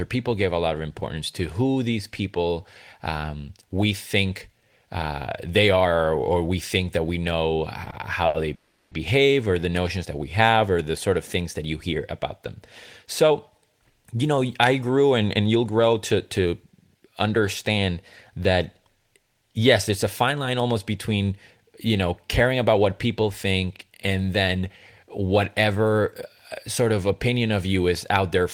or people gave a lot of importance to who these people um, we think uh, they are, or we think that we know how they behave, or the notions that we have, or the sort of things that you hear about them. So, you know, I grew, and and you'll grow to to understand that. Yes, there's a fine line almost between you know caring about what people think and then whatever sort of opinion of you is out there